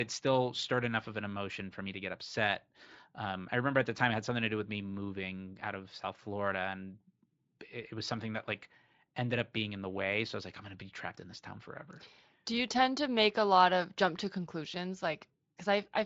it still stirred enough of an emotion for me to get upset. Um, I remember at the time it had something to do with me moving out of South Florida, and it, it was something that like ended up being in the way. So I was like, I'm going to be trapped in this town forever. Do you tend to make a lot of jump to conclusions, like because I I